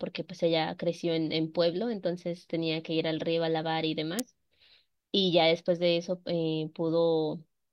porque pues ella creció en, en pueblo, entonces tenía que ir al río a lavar y demás. Y ya después de eso eh, pudo